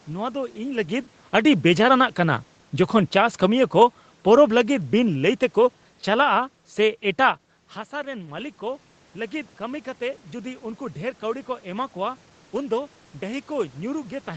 ᱱᱚᱶᱟ ᱫᱚ ᱤᱧ ᱞᱟᱹᱜᱤᱫ ᱟᱹᱰᱤ ᱵᱮᱡᱟᱨᱟᱱᱟᱜ ᱠᱟᱱᱟ ᱡᱚᱠᱷᱚᱱ ᱪᱟᱥ ᱠᱟᱹᱢᱤᱭᱟᱹ ᱠᱚ ᱯᱚᱨᱚᱵ ᱞᱟᱹᱜᱤᱫ ᱵᱤᱱ ᱞᱟᱹᱭᱛᱮᱠᱚ ᱪᱟᱞᱟᱜᱼᱟ ᱥᱮ ᱮᱴᱟᱜ ᱦᱟᱥᱟᱨᱮᱱ ᱢᱟᱹᱞᱤᱠ ᱠᱚ ᱞᱟᱹᱜᱤᱫ ᱠᱟᱹᱢᱤ ᱠᱟᱛᱮ ᱡᱩᱫᱤ ᱩᱱᱠᱩ ᱰᱷᱮᱨ ᱠᱟᱹᱣᱰᱤ ᱠᱚ ᱮᱢᱟᱠᱚᱣᱟ ᱾ ᱩᱱᱫᱚ ᱰᱟᱹᱦᱤ ᱠᱚ ᱧᱩᱨᱩ ᱜᱮ